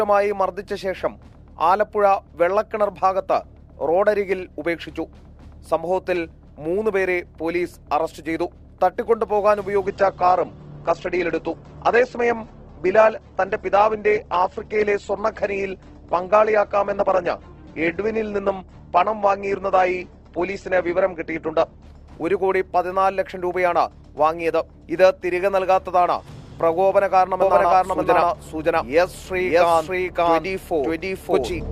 ക്രൂരമായി മർദ്ദിച്ച ശേഷം ആലപ്പുഴ വെള്ളക്കിണർ ഭാഗത്ത് റോഡരികിൽ ഉപേക്ഷിച്ചു സംഭവത്തിൽ മൂന്ന് പേരെ പോലീസ് അറസ്റ്റ് ചെയ്തു തട്ടിക്കൊണ്ടുപോകാൻ ഉപയോഗിച്ച കാറും കസ്റ്റഡിയിലെടുത്തു അതേസമയം ബിലാൽ തന്റെ പിതാവിന്റെ ആഫ്രിക്കയിലെ സ്വർണ്ണഖനിയിൽ പങ്കാളിയാക്കാമെന്ന് പറഞ്ഞ് എഡ്വിനിൽ നിന്നും പണം വാങ്ങിയിരുന്നതായി പോലീസിന് വിവരം കിട്ടിയിട്ടുണ്ട് ഒരു കോടി പതിനാല് ലക്ഷം രൂപയാണ് വാങ്ങിയത് ഇത് തിരികെ നൽകാത്തതാണ് പ്രകോപന കാരണമെന്നാണ് സൂചന എസ് ശ്രീകാന്ത് ട്വന്റി കൊച്ചി